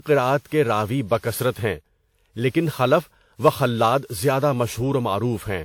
قراءت کے راوی بکثرت ہیں لیکن خَلَف و خَلَّاد زیادہ مشہور و معروف ہیں۔